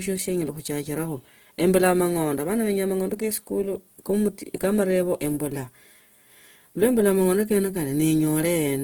shiosi si enyala khurachilakho embula amangondo, kho amangondo ke isikuli kee amarebo mbula, mbe embula amang'ondo kene nenyole ena